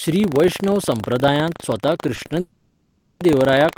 श्री वैष्णव संप्रदायांत स्वता कृष्ण देवरायाक